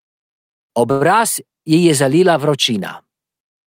Obraz ji je zalila vročina.